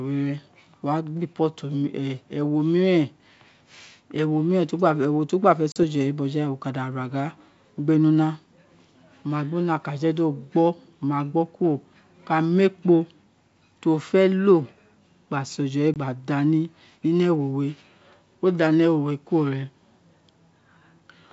we ren wo wa gba pot, ewo mireh ewo mirenti wo ka gha ra, wo ma gbe nilna wo ka gha ra, wo ma gbe niuna wo ka je di̱ o gbo, o ma gbo kuro oo ka mu ekpo ti wo fe lo gba se oje wa gba da ni ni ino ewo we wo dami e̱wo we kuro rẹm